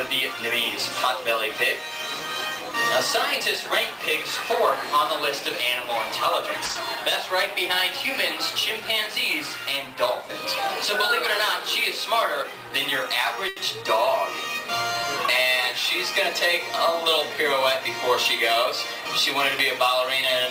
Vietnamese potbelly pig. Now, scientists rank pigs fourth on the list of animal intelligence. That's right behind humans, chimpanzees, and dolphins. So believe it or not, she is smarter than your average dog. And she's going to take a little pirouette before she goes. She wanted to be a ballerina in